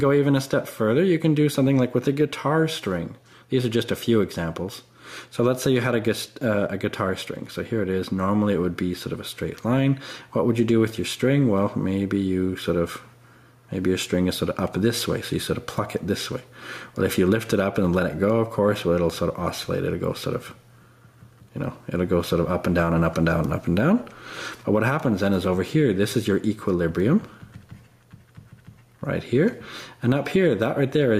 go even a step further. You can do something like with a guitar string. These are just a few examples. So let's say you had a, uh, a guitar string. So here it is. Normally it would be sort of a straight line. What would you do with your string? Well, maybe you sort of, maybe your string is sort of up this way. So you sort of pluck it this way. Well, if you lift it up and let it go, of course, well, it'll sort of oscillate. It'll go sort of you know, it'll go sort of up and down and up and down and up and down. But what happens then is over here, this is your equilibrium right here. And up here, that right there is